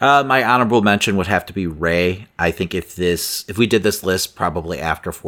uh, my honorable mention would have to be Rey. I think if this, if we did this list probably after